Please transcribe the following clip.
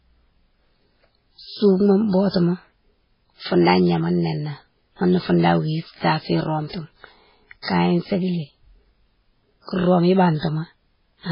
Sougouma botouma foune dane gnama noné, ghounné foune dane wi lasi romtouma kaye a sékili, rome batima an